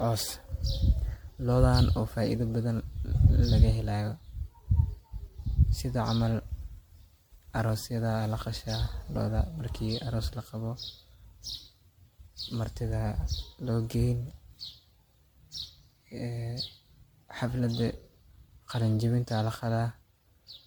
cos lodhan oo faidho badan laga helayo sitha camal arosyaada aya laqasha lodha marki aros laqalo Martidha lo geyni ee xaflada qalin jiwinta aya laqala